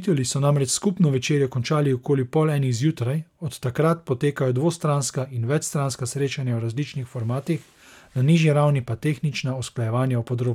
so namreč skupno večerjo končali okoli pol enih zjutraj, od takrat potekajo dvostranska in večstranska srečanja v različnih formatih, na nižji ravni pa tehnična usklajevanja o